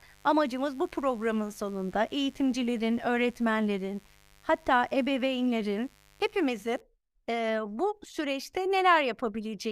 amacımız bu programın sonunda eğitimcilerin, öğretmenlerin, hatta ebeveynlerin hepimizin e, bu süreçte neler yapabileceğini